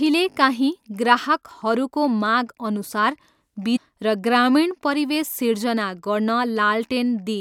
कहिलेकाहीँ, ग्राहकहरूको मागअनुसार, र ग्रामीण परिवेश सृजना गर्न लालटेन